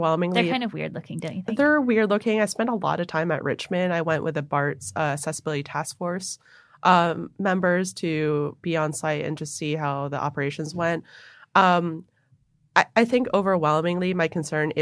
overwhelmingly they're kind of weird looking, don't you think? They're weird looking. I spent a lot of time at Richmond. I went with the BART's uh, accessibility task force um, members to be on site and just see how the operations went. Um, I, I think overwhelmingly my concern